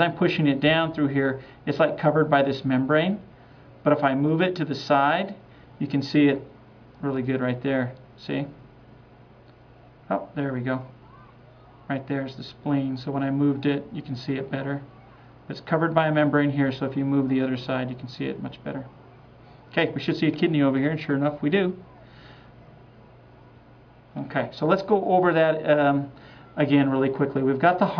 I'm pushing it down through here, it's like covered by this membrane. But if I move it to the side, you can see it really good right there. See? Oh, there we go. Right there's the spleen. So when I moved it, you can see it better. It's covered by a membrane here, so if you move the other side, you can see it much better. Okay, we should see a kidney over here, and sure enough, we do. Okay, so let's go over that um, again really quickly. We've got the